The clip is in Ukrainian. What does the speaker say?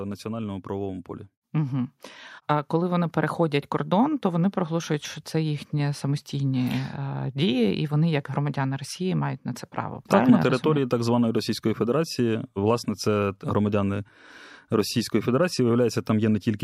національному правовому полі. Угу. А коли вони переходять кордон, то вони проголошують, що це їхні самостійні е, дії, і вони, як громадяни Росії, мають на це право. Правильно? Так, на території так званої Російської Федерації, власне, це громадяни Російської Федерації, виявляється, там є не тільки